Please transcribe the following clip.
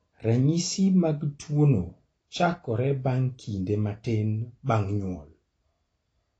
Ranyisi mag tuo no chakore bang� kinde matin bang� nyuol.